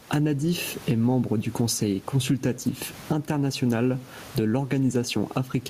Annadif est membre du Conseil consultatif international de l'Organisation africaine